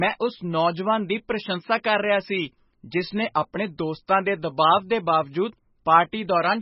ਮੈਂ ਉਸ ਨੌਜਵਾਨ ਦੀ ਪ੍ਰਸ਼ੰਸਾ ਕਰ ਰਿਹਾ ਸੀ ਜਿਸ ਨੇ ਆਪਣੇ ਦੋਸਤਾਂ ਦੇ ਦਬਾਅ ਦੇ ਬਾਵਜੂਦ ਪਾਰਟੀ ਦੌਰਾਨ